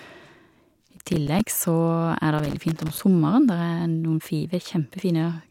I tillegg så er der veldig fint om sommeren, der er noen fi ve kjempefine